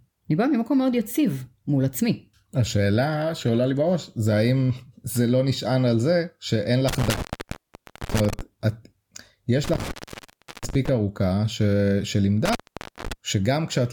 אני באה ממקום מאוד יציב מול עצמי. השאלה שעולה לי בראש זה האם זה לא נשען על זה שאין לך את, יש ארוכה ש, שלימדה שגם כשאת